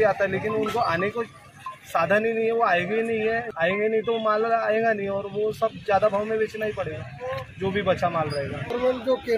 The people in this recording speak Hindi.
आता है लेकिन उनको आने को साधन ही नहीं है वो आएंगे ही नहीं है आएंगे नहीं तो माल आएगा नहीं और वो सब ज़्यादा भाव में बेचना ही पड़ेगा जो भी बचा माल रहेगा जो